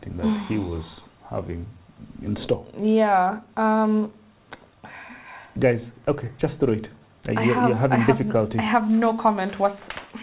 that he was having in store. Yeah. Um, Guys, okay, just throw it. you're, have, you're, having I difficulty. Have, I have no comment what's